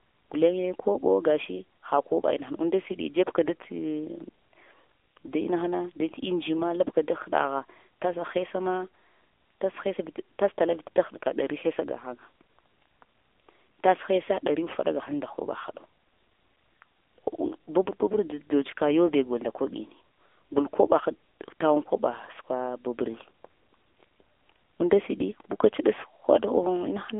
guleŋ yee ko ga shi ha koɓo inahanu unda shiɗi jəbka ts dat ŋd. Inahana dat indzi ma labka da dŋagha tas həisama vita tas taba vita da hɗka ɗari həisa gaghan tas həisa ɗari ufaɗa ghaŋ nda koɓa hɗo, babar baba ɗ. ɗodzka yobe go nda koɓini gul koɓo hɗ taghan koɓa səkwa babri unda siɗi guka stɗas hɗay inahana